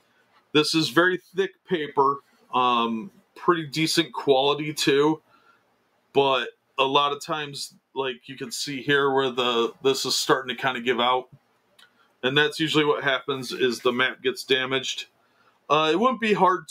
This is very thick paper, um, pretty decent quality too, but a lot of times, like you can see here where the this is starting to kind of give out, and that's usually what happens is the map gets damaged. Uh, it wouldn't be hard